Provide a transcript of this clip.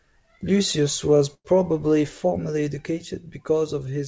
Lucius was probably formally educated because of his